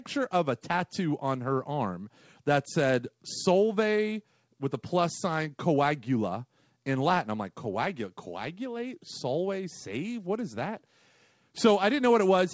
picture of a tattoo on her arm that said "solve" with a plus sign coagula in Latin. I'm like, coagulate, coagulate, solve, save? What is that? So I didn't know what it was,